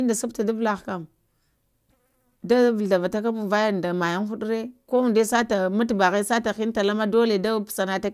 supta ɗa villagha kam da ghavataka maŋva va da mayaŋ ɦuɗirə ko uŋda sata majubəgha sata dola da pusanəta ka